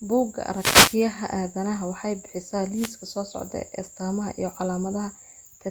Bugga Aragtiyaha Aadanaha waxay bixisaa liiska soo socda ee astamaha iyo calaamadaha